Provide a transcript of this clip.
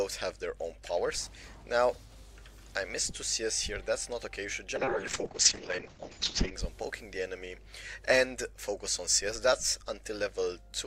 both have their own powers. Now, I missed 2CS here, that's not okay, you should generally focus in lane on two things, on poking the enemy and focus on CS, that's until level 2